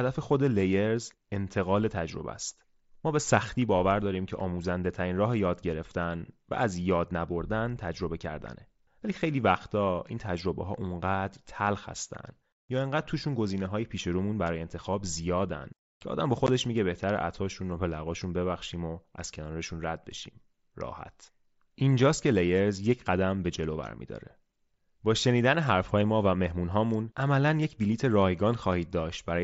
هدف خود لیرز انتقال تجربه است ما به سختی باور داریم که آموزنده این راه یاد گرفتن و از یاد نبردن تجربه کردنه ولی خیلی وقتا این تجربه ها اونقدر تلخ هستن یا انقدر توشون گزینه های پیش رومون برای انتخاب زیادن که آدم با خودش میگه بهتر عطاشون به لقاشون ببخشیم و از کنارشون رد بشیم راحت اینجاست که لیرز یک قدم به جلو برمیداره با شنیدن حرفهای ما و مهمونهامون عملا یک بلیت رایگان خواهید داشت برای